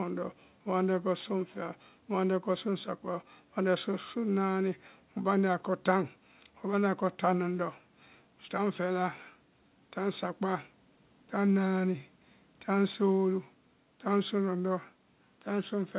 soŋlɔndɔ́, mɔbande akɔ soŋfɛla, mɔbande akɔ soŋsakpá, mɔbande a soŋ soŋnáani. mɔbande akɔ taŋ, mɔbande akɔ taŋlɔndɔ, taŋfɛla, taŋsakpá, taŋnáani, taŋsoolu, taŋ soŋlɔndɔ́, taŋ soŋfɛla,